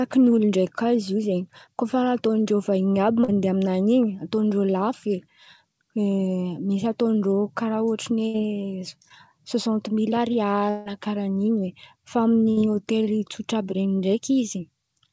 olo ndraiky kà zio zen̈y koa fa vahiny àby in̈y mandeha amin̈any ataondrô lafo misy ataondreo karà ôtriny hoe soasanty mily ariary na karà in̈y oe fa amin̈'ny hôtely tsotra àby ren̈y ndraiky izy